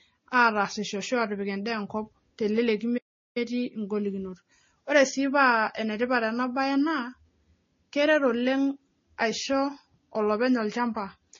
apik edaa enkop meeti igolikinot. Oree siii paa enetiiat ena bae naa keret oleng’ aisho olopeny olchamba